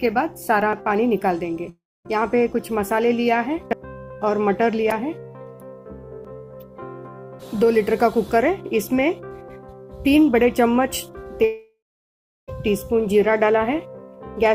के बाद सारा पानी निकाल देंगे यहाँ पे कुछ मसाले लिया है और मटर लिया है दो लीटर का कुकर है इसमें तीन बड़े चम्मच तेल टीस्पून जीरा डाला है गैस